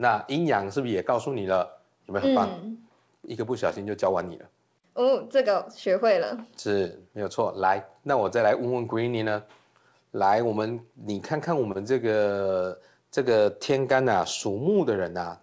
那阴阳是不是也告诉你了？有没有很棒？一个不小心就教完你了。哦，这个学会了。是，没有错。来，那我再来问问 Greeny 呢。来，我们你看看我们这个这个天干啊，属木的人啊，